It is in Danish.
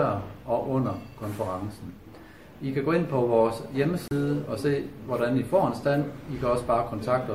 og under konferencen. I kan gå ind på vores hjemmeside og se, hvordan I får en stand. I kan også bare kontakte